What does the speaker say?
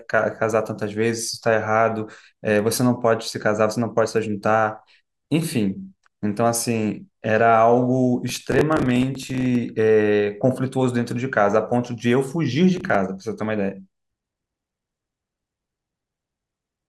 ca- casar tantas vezes, isso tá errado, é, você não pode se casar, você não pode se juntar. Enfim, então assim, era algo extremamente eh, conflituoso dentro de casa, a ponto de eu fugir de casa, pra você ter uma ideia.